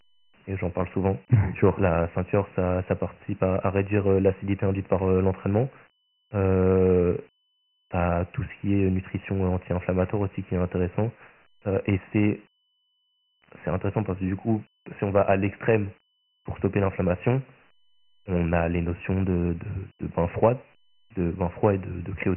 et j'en parle souvent. La ceinture, ça, participe à, réduire euh, l'acidité induite par euh, l'entraînement. Euh, T'as tout ce qui est nutrition anti-inflammatoire aussi qui est intéressant. Euh, et c'est intéressant parce que du coup, si on va à l'extrême pour stopper l'inflammation, on a les notions de, bain froid, de bain froid et de,